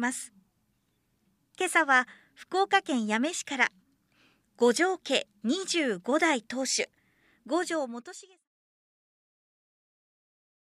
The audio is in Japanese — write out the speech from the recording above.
ます今朝は福岡県八女市から五条家25代当主五条元重さんをお迎えしお話を伺います